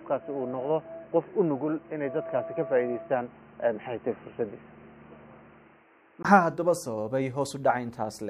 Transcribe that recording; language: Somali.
qofkaasi uu noqdo qof u nugul inay dadkaasi ka faa'iidaystaan eh, maxay tahay fursadiisa maxaa haddaba sababay hoos u dhaca intaas